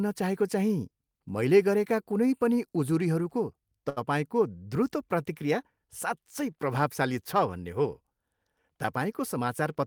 चाहेको चाहीँ मैले गरेका कुनै पनि उजुरीहरूको तपाईँको द्रुत प्रतिक्रिया साँच्चै प्रभावशाली छ भन्ने हो। तपाईँको समाचारपत्र